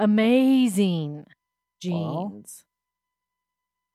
Amazing Well, genes.